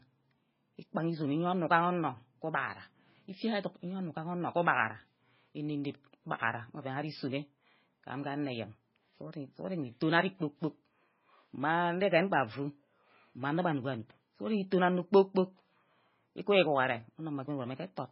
ukpaha izome uye onor uga onor ku ubaghara, ishie edung onor uga onor ku ubaghara ene-nep ku ubaghara mmi gaha oven wor ari sun-nor gam ge anor eyen sughuren ngu iton ari kpor-kpork iqui-guhure onor mma gwoni areme ke eto-toh,